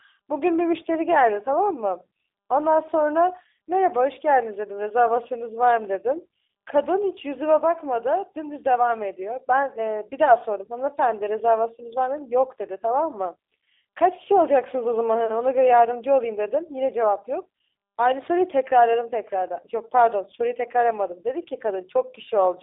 Bugün bir müşteri geldi tamam mı? Ondan sonra merhaba hoş geldiniz dedim. Rezervasyonunuz var mı dedim. Kadın hiç yüzüme bakmadı. Dümdüz devam ediyor. Ben e, bir daha sordum. Hanımefendi rezervasyonunuz var mı? dedim. Yok dedi tamam mı? Kaç kişi olacaksınız o zaman? Hani Ona göre yardımcı olayım dedim. Yine cevap yok. Aynı soruyu tekrarladım tekrardan. Yok pardon soruyu tekrarlamadım. Dedi ki kadın çok kişi